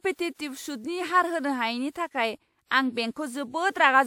competitive सुदनि हार होनो हायैनि थाखाय आं बेंखौ जोबोद रागा